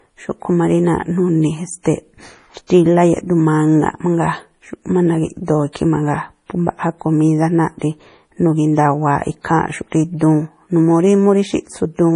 Xúꞌkhui̱ má rí náa̱ꞌ nu̱ni̱ e̱ste̱, xtílá yaꞌduun maŋa̱ꞌ mangaa, xúꞌkhui̱ má nagi̱ꞌdoo ikhí mangaa. Phú mbaꞌja komídá náa̱ꞌ rí nu̱gínda̱wa̱aꞌ ikháa̱nꞌxu̱ꞌ rí duun, numuu rí mú rí xíꞌtsu duun,